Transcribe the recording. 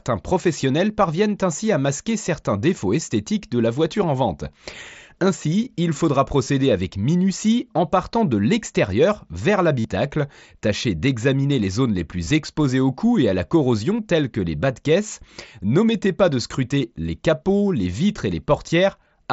professionnels parviennent ainsi à masquer certains défauts esthétiques de la voiture en vente. Ainsi, il faudra procéder avec minutie en partant de l'extérieur vers l'habitacle, tâcher d'examiner les zones les plus exposées au coups et à la corrosion telles que les bas de caisse, n'omettez pas de scruter les capots, les vitres et les portières,